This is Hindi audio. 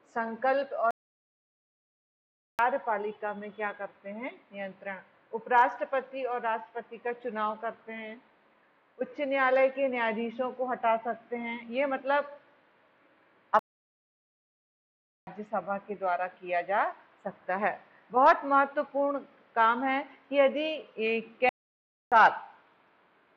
संकल्प और कार्यपालिका में क्या करते हैं नियंत्रण उपराष्ट्रपति और राष्ट्रपति का चुनाव करते हैं उच्च न्यायालय के न्यायाधीशों को हटा सकते हैं ये मतलब राज्यसभा के द्वारा किया जा सकता है बहुत महत्वपूर्ण काम है कि यदि सरकार